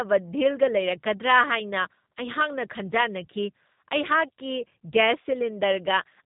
ꯗꯤꯜꯒ ꯂꯩꯔꯛꯀꯗ꯭ꯔꯥ ꯍꯥꯏꯅ ꯑꯩꯍꯥꯛꯅ ꯈꯟꯖꯥꯟꯅꯈꯤ ꯫ ꯑꯩꯍꯥꯛꯀꯤ ꯒ꯭ꯌꯥꯁ ꯁꯤꯂꯤꯟꯗꯔꯒ